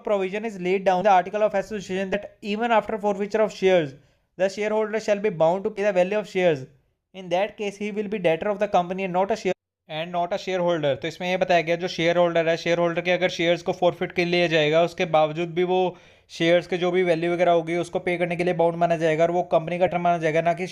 provision is laid down the article of association that even after forfeiture of shares the share holder shall be bound to pay the value of shares in that case he will be debtor of the company and not a share and not a share holder तो इसमें यह बताया गया जो share holder है share holder के अगर shares को फॉरफिट के लिए जाएगा उसके बावजूद भी वो शेयर्स के जो भी वैल्यू वगैरह होगी उसको पे करने के लिए बाउंड माना जाएगा और वो कंपनी का डेटर माना जाएगा ना कि